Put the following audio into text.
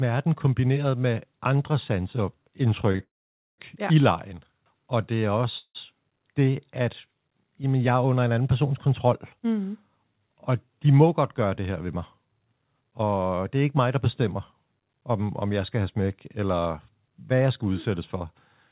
smerten kombineret med andre sanseindtryk ja. i lejen. Og det er også det, at jamen, jeg er under en anden persons kontrol. Mm. Og de må godt gøre det her ved mig. Og det er ikke mig, der bestemmer, om, om jeg skal have smæk, eller hvad jeg skal udsættes for.